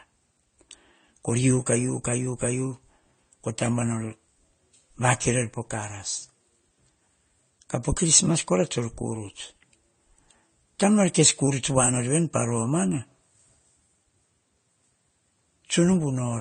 Kor yiu, ka yiu, ka yiu, ka yiu po tamba ror vakero korai po karus, po christmas kora tsa kuruts, taim nor kes kuruts nor ven pa romana tsunumbu no